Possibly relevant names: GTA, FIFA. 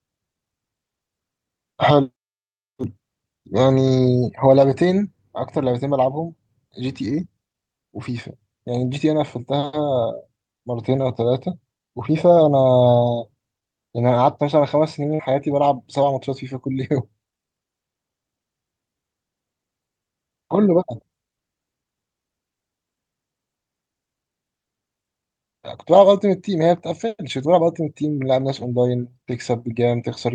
حلو يعني هو لعبتين اكتر لعبتين بلعبهم جي تي اي وفيفا يعني جي تي إيه انا قفلتها مرتين او ثلاثه وفيفا انا يعني انا قعدت مثلا خمس سنين من حياتي بلعب سبع ماتشات فيفا كل يوم كله بقى كنت بلعب التيمت تيم هي ما بتقفلش كنت بلعب التيمت تيم بنلعب ناس اونلاين تكسب بجام تخسر